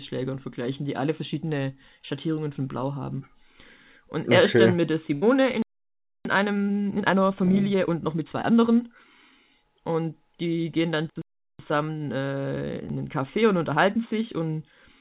vergleichen, die alle verschiedene Schattierungen von Blau haben. Und er okay. ist dann mit der Simone in einem, in einer Familie hm. und noch mit zwei anderen. Und die gehen dann zusammen äh, in einen Café und unterhalten sich. Und